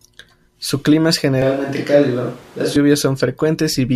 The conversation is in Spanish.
Su clima es generalmente cálido, las lluvias son frecuentes y bien